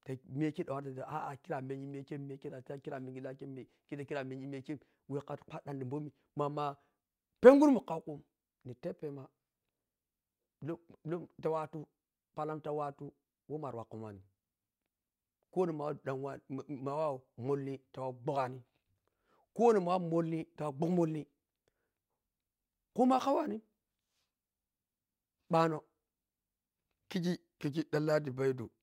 Miya khei ta watu ɗa ah, kire a mengi miya kheimn miya khein dan tep a ah kire a me ngi la kheim kera amengi miya khem whe ka wato kwaɗɗanni bammi mama penguru mu kkukunum ni teppema tokachi ta waltu palan ta watu who mari wawu komanin konon ma wa dan’uwani ma wau malli tawa kuuggani ko non nda wa molli tawa khug molli kuman akwanin ɓano kihi kihi danladi baido,